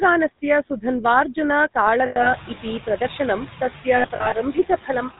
यक्षगानस्य सुधन्वार्जुन काळग इति प्रदर्शनं तस्य प्रारम्भिकफलम्